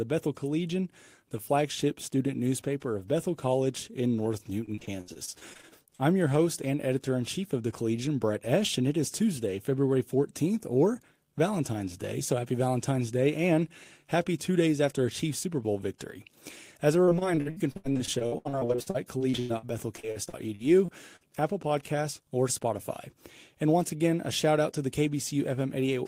the Bethel Collegian, the flagship student newspaper of Bethel College in North Newton, Kansas. I'm your host and editor in chief of the Collegian, Brett Esch, and it is Tuesday, February 14th, or Valentine's Day. So happy Valentine's Day and happy two days after a Chiefs Super Bowl victory. As a reminder, you can find this show on our website, collegian.bethelks.edu. Apple Podcasts, or Spotify. And once again, a shout out to the KBCU FM